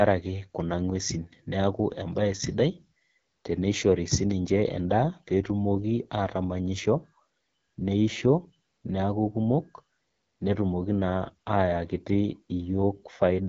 tenkaraki Kuna ng'uesi neeku mbae sidai tenishori sininche endaa petumoki atamanyisho neisho neeku kumok netumoki naa ayaki iyiok faida tolosho